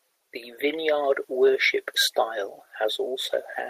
The Vineyard worship style has also had